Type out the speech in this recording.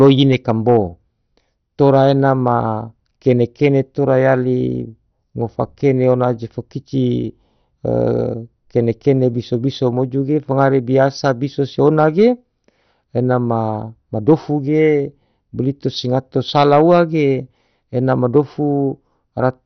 ine kambo, tora ena ma kene-kene tora yali, ngofa kene ona waje fakici kene-kene biso-biso moju ge fangare biasa biso se ona ge, ena ma dofu ge, balito se fangato sala ua ge ena ma dofu